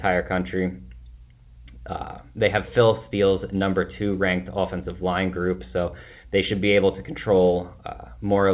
entire country. Uh, they have Phil Steele's number two ranked offensive line group, so they should be able to control uh, more or